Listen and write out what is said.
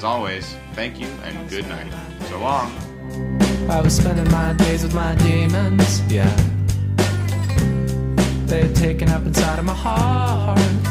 always, thank you and good night. So long. I was spending my days with my demons, yeah. They had taken up inside of my heart.